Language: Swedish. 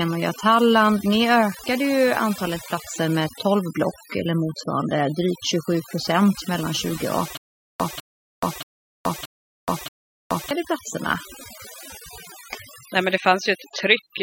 man ju att Halland, ni ökade ju antalet platser med 12 block eller motsvarande drygt 27 procent mellan 2018 ökade platserna? Nej, men det fanns ju ett tryck